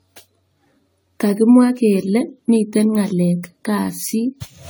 Kakimwa gele miten ngalek kasit